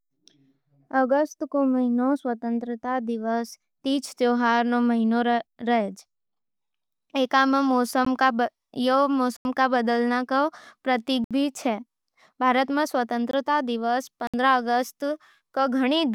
अगस्त रो महीनो स्वतंत्रता, तीज-त्यौहार अने बदलता मौसम रो प्रतीक होवे। भारत में स्वतंत्रता दिवस पंद्रह अगस्त घणी